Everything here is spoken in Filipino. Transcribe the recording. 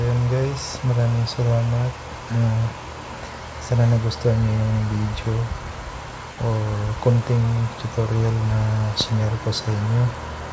guys, maraming salamat. Uh, sana nagustuhan niyo yung video o konting tutorial na sinare ko sa inyo.